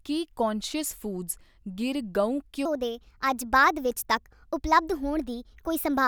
ਕੀ conscious foods Gir ਗਊ ਘਿਓ ਦੇ ਅੱਜ ਬਾਅਦ ਵਿੱਚ ਤੱਕ ਉਪਲੱਬਧਹੋਣ ਦੀ ਕੋਈ ਸੰਭਾਵਨਾ